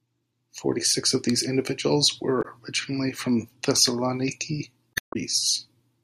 Forty-six of these individuals were originally from Thessaloniki, Greece.